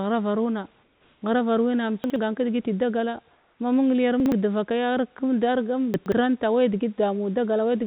ghravaruna ghravaruwina am cingan kedigiri dagala ma mung li ar mung devakaya ar-kem-ndar am getranta wai degit damu dagal wai